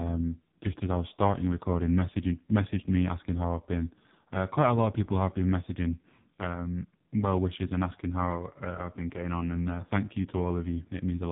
um, just as I was starting recording, messaging, messaged me asking how I've been. Uh, quite a lot of people have been messaging um, well wishes and asking how uh, I've been getting on, and uh, thank you to all of you. It means a